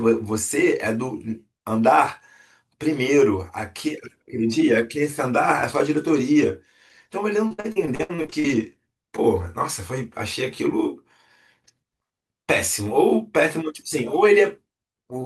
você é do andar. Primeiro, aqui, aquele dia, aqui esse andar é só a diretoria. Então ele não tá entendendo que, pô, nossa, foi, achei aquilo péssimo. Ou péssimo, tipo assim, ou ele é o,